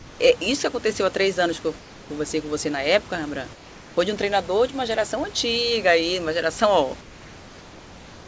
É, isso que aconteceu há três anos que eu conversei com você na época, Rembrandt, foi de um treinador de uma geração antiga aí, uma geração. Ó...